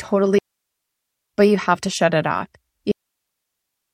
totally But you have to shut it off. You